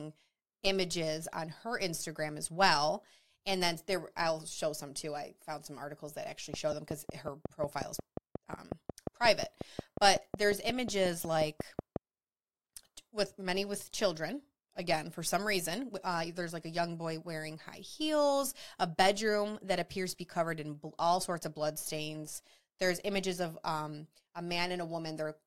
images on her Instagram as well. And then there, I'll show some too. I found some articles that actually show them because her profile um, private. But there's images like with many with children, again for some reason uh, there's like a young boy wearing high heels a bedroom that appears to be covered in bl- all sorts of blood stains there's images of um, a man and a woman they're